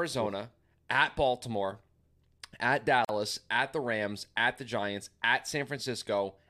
Arizona, at Baltimore, at Dallas, at the Rams, at the Giants, at San Francisco,